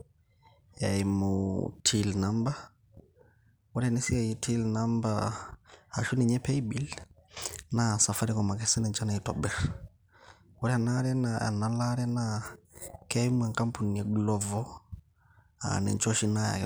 eimu till number, ore ensiai e till number ashu pay bill naa Safaricom ake siininche naitobir ore enaa laare naa keimu enkampuni e glovo, aaniche oshi naayaki